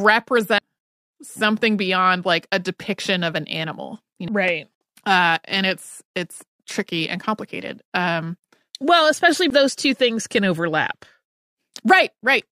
represent something beyond like a depiction of an animal? You right? Uh, and it's it's tricky and complicated. Um, well, especially those two things can overlap. Right, right,